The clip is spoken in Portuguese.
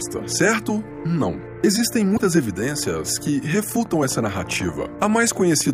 certo? Não. Existem muitas evidências que refutam essa narrativa. A mais conhecida